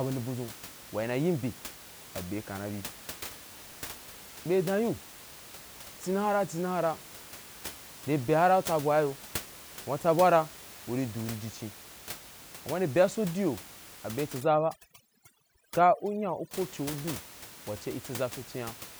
weni budʒun, wai nai yin be abei kainabe bei dan yiu chi naha a chinara nde beahra tsa bua yo uma tsa bua ra uri du ufi jichin, uma nde be a so diu yo abea i tsa zaw ba ga unya upocho u du wa chia i tsaʒa fintswan